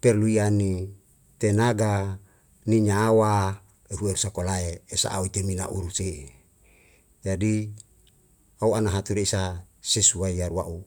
perlu iani tenaga ni nyawa ehu er sa kolae esa a oetimina uruse'e jadi ao ana hature isa sesuai yaru wa'u